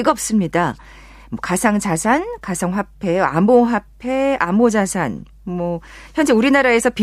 뜨겁습니다. 뭐 가상자산, 가상화폐, 암호화폐, 암호자산, 뭐, 현재 우리나라에서